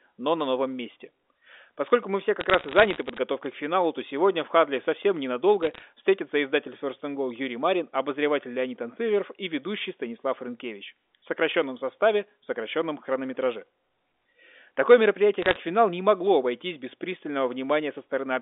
но на новом месте. Поскольку мы все как раз и заняты подготовкой к финалу, то сегодня в Хадле совсем ненадолго встретятся издатель First and Go Юрий Марин, обозреватель Леонид Анциверов и ведущий Станислав Ренкевич. В сокращенном составе, в сокращенном хронометраже. Такое мероприятие, как финал, не могло обойтись без пристального внимания со стороны